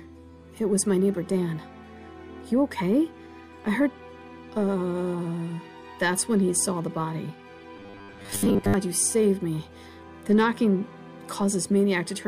It was my neighbor Dan. You okay? I heard. Uh. That's when he saw the body. Thank God you saved me. The knocking caused this maniac to turn